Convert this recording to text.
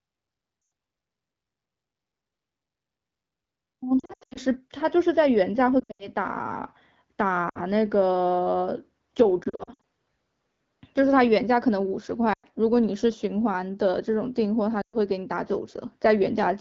嗯，它其实它就是在原价会给你打打那个九折，就是它原价可能五十块，如果你是循环的这种订货，它会给你打九折，在原价